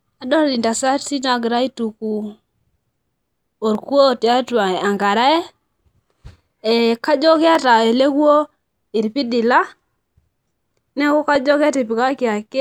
adol intasati, naagira aituku rkuoo tiatua enkarae.ee kajo keeta ele kuo irpidila, neeku kajo ketikaki ake